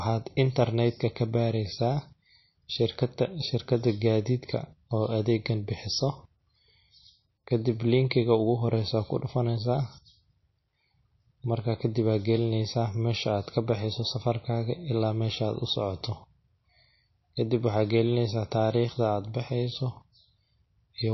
Waxaad internet ka, ka baareysaa shirkada gaadiidka oo adeega bixiso kadib linkiga ugu horeeyso aad dhufaneysaa ,markaa kadib aa galineysaa meesha aad ka baxeeyso safarkaaga ilaa meesha aad u soocoto ,kadib waxaad galineysaa taariqda aad baxeeyso iyo